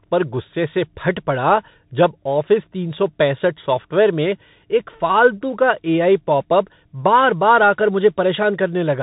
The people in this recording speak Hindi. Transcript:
पर गुस्से से फट पड़ा जब ऑफ़िस तीन सौ पैंसठ सॉफ़्टवेयर में एक फालतू का ए आई पॉपअप बार बार आ कर मुझे परेशान करने लगा।